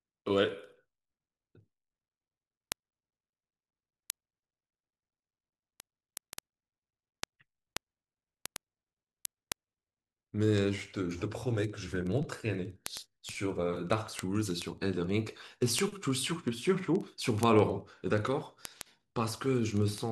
Ouais. Mais je te, je te promets que je vais m'entraîner sur euh, Dark Souls et sur Elden Ring et surtout, surtout, surtout sur Valorant. D'accord? Parce que je me